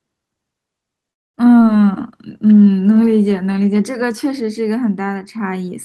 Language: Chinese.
嗯嗯，能理解，能理解，这个确实是一个很大的差异。所